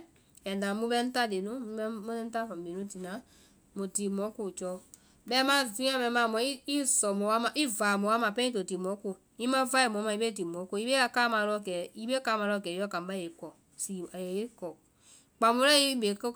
ai na mu bɛ ŋ ta leŋɛ bɛ ŋ ta family nu tina, muĩ ti mɔ ko jɛ. Bɛima dúunyaa mɛɛ ma mɔi sɔ mɔ wa ma, i vaa mɔ wa ma pɛŋ i ti mɔ ko, i ma vae mɔ ma i bee ti mɔ ko, i bee ya kamaã lɔ kɛ, i bee kama lɔɔ kɛ i lɔ kambá ye i kɔ a ye i kɔ. Kpã mu lɔɔ i bee ko